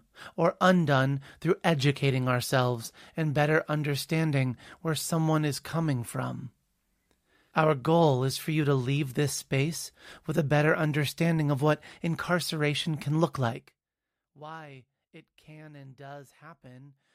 or undone through educating ourselves and better understanding where someone is coming from. Our goal is for you to leave this space with a better understanding of what incarceration can look like, why it can and does happen,